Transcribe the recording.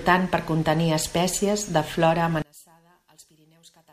important per contenir espècies de flora amenaçada als Pirineus